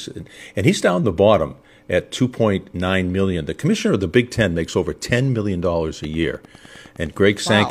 and, and he's down the bottom at 2.9 million. The commissioner of the Big Ten makes over 10 million dollars a year and Greg Sankey,